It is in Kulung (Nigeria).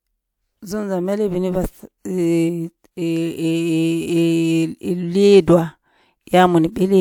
nzumza maleh bini ba leh dua ya wune ye bele